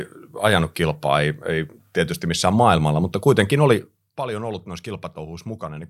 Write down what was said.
ajanut kilpaa, ei, ei tietysti missään maailmalla, mutta kuitenkin oli paljon ollut noissa kilpatouhuissa mukana, niin